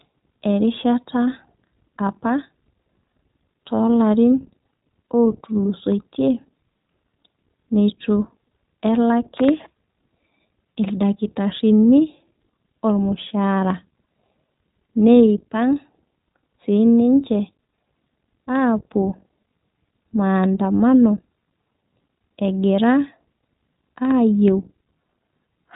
erishata apa too larin otulusoitie neitu elaki ildakitarini ormushara. Neipang' sii ninche apuo maandamano egira ayeu